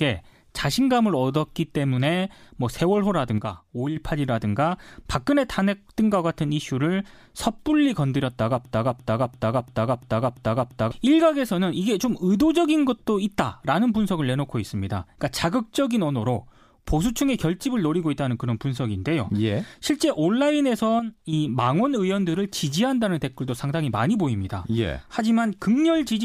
자신감을 얻었기 때문에 뭐 세월호라든가 5.18이라든가 박근혜 탄핵 등과 같은 이슈를 섣불리 건드렸다가 일각에서는 이게 좀 의도적인 것도 있다라는 분석을 내놓고 있습니다. 그러니까 자극적인 언어로 보수층의 결집을 노리고 있다는 그런 분석인데요. 예. 실제 온라인에선 이 망원 의원들을 지지한다는 댓글도 상당히 많이 보입니다. 예. 하지만 극렬